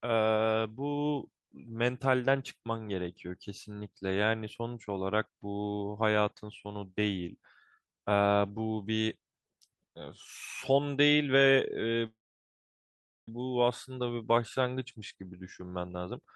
ee, bu mentalden çıkman gerekiyor kesinlikle. Yani sonuç olarak bu hayatın sonu değil. Ee, bu bir e, son değil ve e, bu aslında bir başlangıçmış gibi düşünmen lazım.